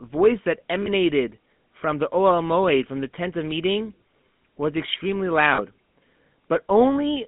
voice that emanated from the Ohel Moed, from the tent of meeting, was extremely loud. But only